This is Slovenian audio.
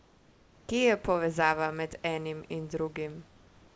Kje je povezava med enim in drugim?